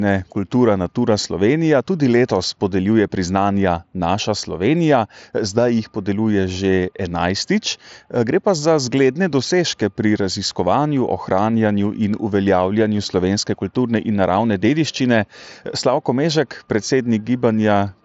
Kultura Natura Slovenija tudi letos podeljuje priznanja Naša Slovenija, zdaj jih podeljuje že enajstič. Gre pa za zgledne dosežke pri raziskovanju, ohranjanju in uveljavljanju slovenske kulturne in naravne dediščine. Slavko Mežek, predsednik gibanja